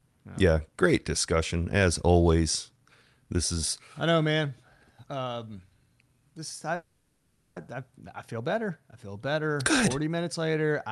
yeah. yeah. great discussion as always this is i know man um, this I, I, I, feel better. I feel better. Good. Forty minutes later,